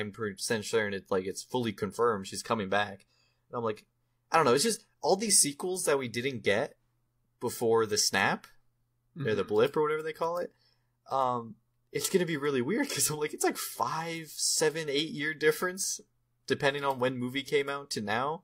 percent sure and it's like it's fully confirmed she's coming back. And I'm like, I don't know, it's just all these sequels that we didn't get before the snap mm-hmm. or the mm-hmm. blip or whatever they call it. Um it's gonna be really weird because I'm like, it's like five, seven, eight year difference, depending on when movie came out to now.